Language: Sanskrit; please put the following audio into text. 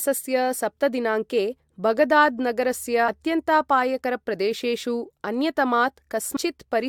सप्त दिनाङ्के बगदाद् नगरस्य अत्यन्तापायकरप्रदेशेषु अन्यतमात् कस्माच्चित्